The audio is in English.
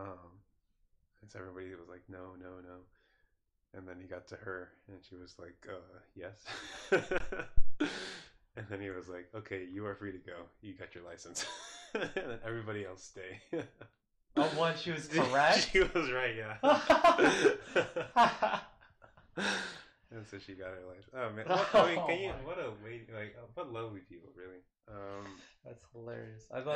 um and so everybody was like no no no and then he got to her and she was like, uh, yes. and then he was like, okay, you are free to go. You got your license. and then everybody else stay. oh, what? She was correct? she was right, yeah. and so she got her license. Oh, man. What, I mean, can you, oh, what a way, like, uh, what lovely people, really. Um, That's hilarious. I, I